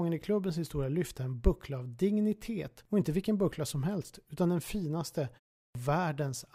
gången i klubbens historia lyfta en buckla av dignitet och inte vilken buckla som helst utan den finaste av världens